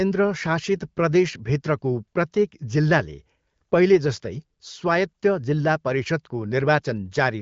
केन्द्र शासित प्रदेशभित्रको प्रत्येक जिल्लाले पहिले जस्तै स्वायत्त जिल्ला परिषद्को निर्वाचन जारी